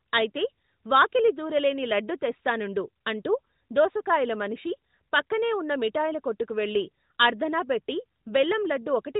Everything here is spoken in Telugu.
ఐతే, వాకిలి దూరలేని లడ్డు తెస్తా నుండు, అంటూ, దోసకాయల మనిషి, పక్కనే వున్న మిఠాయికొట్టుకు వెళ్ళి, అర్ధణా పెట్టి, బెల్లం లడ్డు ఒకటి